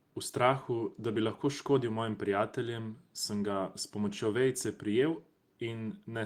V strahu, da bi lahko škodil mojim prijateljem, sem ga s pomočjo vejice prijel in